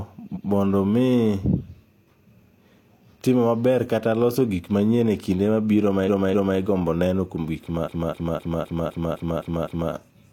mondo mi tim maber kata loso gik manyien ekinde mabiro ma igombo neno kuom gik